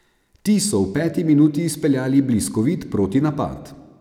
Ti so v peti minuti izpeljali bliskovit protinapad.